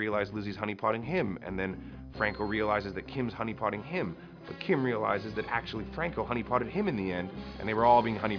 realize Lizzie's honeypotting him, and then Franco realizes that Kim's honeypotting him, but Kim realizes that actually Franco honeypotted him in the end, and they were all being